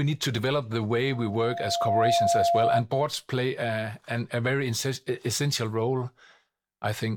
need to develop the way we work as corporations as well. And boards play a, an, a very essential role, I think.